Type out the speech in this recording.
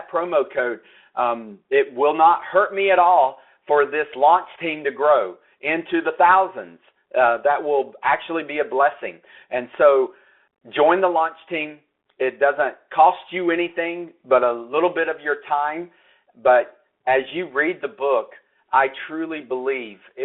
promo code. Um, it will not hurt me at all for this launch team to grow into the thousands. Uh, that will actually be a blessing. And so join the launch team. It doesn't cost you anything but a little bit of your time. But as you read the book, I truly believe it